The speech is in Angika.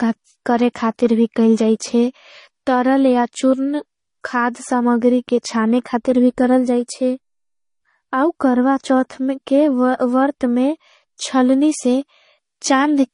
करे खातिर भी करल जाईछे तरल या चूरन खाद। समागरी के छाने खातिर भी करल जाईछे आउ। करवा चोथ के वर्त में छलनी से चांद